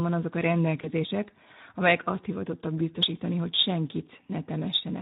azok a rendelkezések, amelyek azt hivatottak biztosítani, hogy senkit ne temessenek